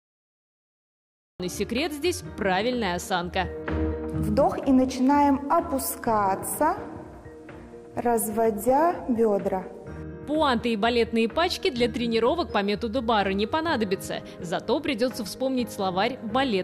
секрет здесь – правильная осанка. Вдох и начинаем опускаться, разводя бедра. Пуанты и балетные пачки для тренировок по методу Бары не понадобятся, зато придется вспомнить словарь балетных